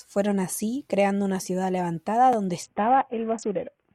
fueron así creando una ciudad levantada donde estaba el basurero.